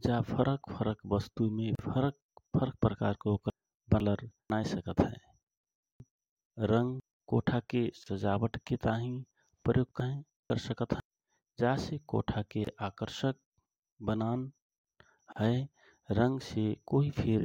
जा फरक फरक बस्तुमे फरक प्रकारको कलर बनए सकत हए । रंग कोठाके सजावट के ताँहि प्रयोग कर सकत हए । जा से कोठाके अकर्षक बनात हए रंग से कोइ फिर